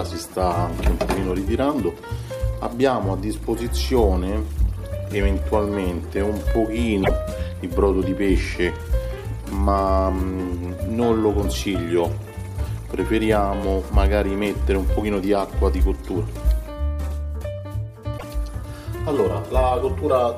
si sta anche un pochino ritirando abbiamo a disposizione eventualmente un pochino di brodo di pesce ma mm, non lo consiglio preferiamo magari mettere un pochino di acqua di cottura allora la cottura